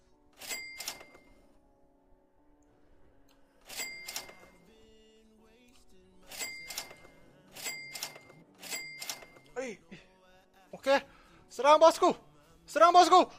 Oke. Okay. Serang bosku. Serang bosku.